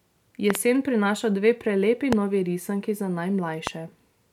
Jesen prinaša dve prelepi novi risanki za najmlajše.